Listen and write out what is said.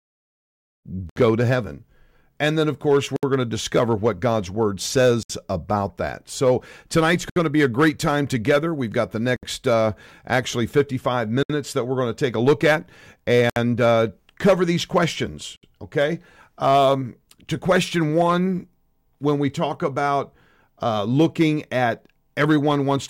good people go to heaven? And then, of course, we're going to discover what God's word says about that. So, tonight's going to be a great time together. We've got the next, uh, actually, 55 minutes that we're going to take a look at and uh, cover these questions, okay? Um, to question one, when we talk about uh, looking at everyone wants